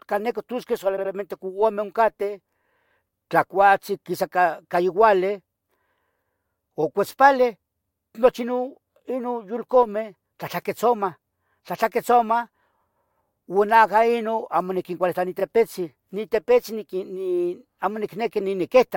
Can neco tusque sulamente couameh uncateh, tlacuatzin. quisa ca, ca iuali o cuetzpale, nuchi nun, inun yulcumeh, tlahtlaquetzomah, tlahtlaquetzomah, uon najah inun amo niquincualita ni tepetzin, ni tepetzin niquin ni amo, necnequi ni, niquihtas,